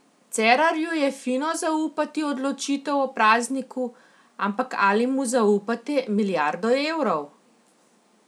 Cerarju je fino zaupati odločitev o prazniku, ampak ali mu zaupate milijardo evrov?